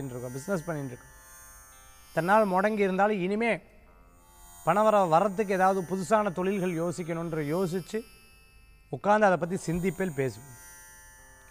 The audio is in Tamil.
நடத்தின்னு பிஸ்னஸ் பண்ணிட்டுருக்கோம் தன்னால் முடங்கி இருந்தாலும் இனிமேல் பண வர வரத்துக்கு ஏதாவது புதுசான தொழில்கள் யோசிக்கணுன்ற யோசித்து உட்காந்து அதை பற்றி சிந்திப்பில் பேசுவேன்